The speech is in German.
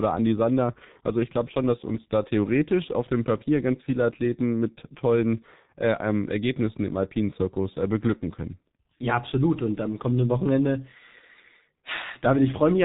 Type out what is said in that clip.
oder Andy Sander. Also ich glaube schon, dass uns da theoretisch auf dem Papier ganz viele Athleten mit tollen äh, ähm, Ergebnissen im alpinen Zirkus äh, beglücken können. Ja, absolut. Und am kommenden Wochenende, David, ich freue mich